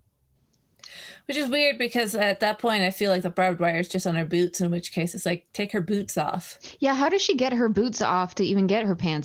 Which is weird because at that point I feel like the barbed wire is just on her boots, in which case it's like take her boots off. Yeah, how does she get her boots off to even get her pants